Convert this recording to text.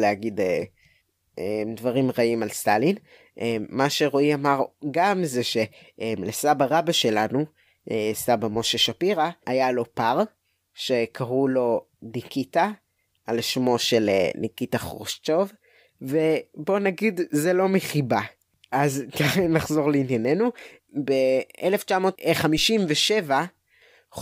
להגיד אה, אה, דברים רעים על סטלין. אה, מה שרועי אמר גם זה שלסבא אה, רבא שלנו, אה, סבא משה שפירא, היה לו פר, שקראו לו ניקיטה, על שמו של אה, ניקיטה חרושצ'וב, ובוא נגיד זה לא מחיבה. אז נחזור לענייננו. ב-1957